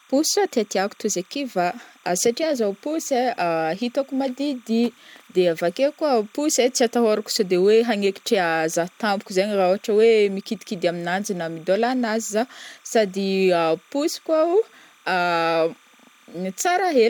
Posy zao tiàtiàko toizay kivà, satria zao posy ai, hitako madidi, de avake koa posy ai tsy atahôrako sode oe hagnekitra za tampoko zegny ra ôhatra oe mikidikidy aminanjy na midôla anazy za, sady posy koao tsara hely